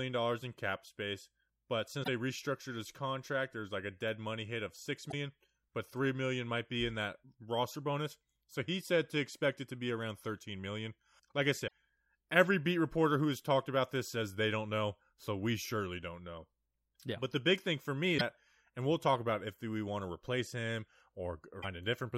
million dollars in cap space. But since they restructured his contract, there's like a dead money hit of six million, but three million might be in that roster bonus. So he said to expect it to be around 13 million. Like I said, every beat reporter who has talked about this says they don't know, so we surely don't know. Yeah. But the big thing for me that, and we'll talk about if we want to replace him or, or find a different